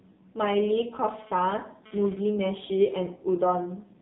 Maili Kofta Mugi Meshi and Udon